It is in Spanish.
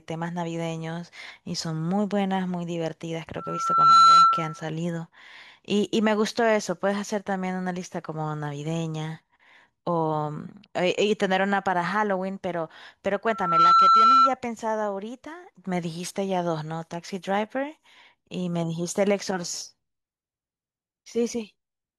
temas navideños y son muy buenas, muy divertidas. Creo que he visto como dos que han salido. Y, y me gustó eso, puedes hacer también una lista como navideña. O, mm, eh, y tener una para Halloween, pero, pero cuéntame, la que tienes ya pensada ahorita, me dijiste ya dos, ¿no? Taxi Driver y me dijiste El Exorcista. Sí, sí,